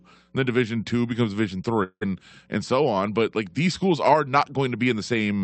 then Division two becomes Division three, and and so on. But like these schools are not going to be in the same